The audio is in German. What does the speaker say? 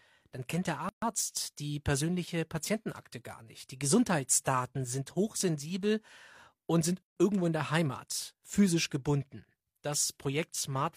dann kennt der Arzt die persönliche Patientenakte gar nicht. Die Gesundheitsdaten sind hochsensibel und sind irgendwo in der Heimat, physisch gebunden. Das Projekt Smart